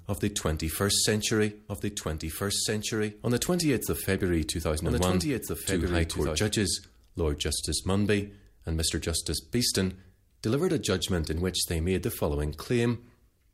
of the 21st century. On the 28th of February 2001, two High Court judges, Lord Justice Munby and Mr Justice Beatson, delivered a judgment in which they made the following claim